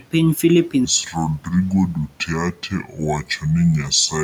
Piny Philippines Rodrigo Duterte Owacho ni Nyasaye